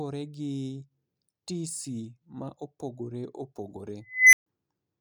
gi tisi ma opogore opogore.